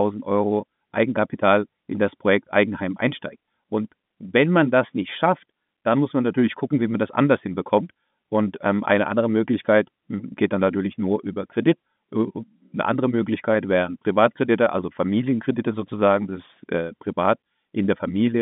Euro Eigenkapital in das Projekt Eigenheim einsteigt. Und wenn man das nicht schafft, dann muss man natürlich gucken, wie man das anders hinbekommt. Und ähm, eine andere Möglichkeit hm, geht dann natürlich nur über Kredit. Äh, eine andere Möglichkeit wären Privatkredite, also Familienkredite sozusagen, das äh, Privat in der Familie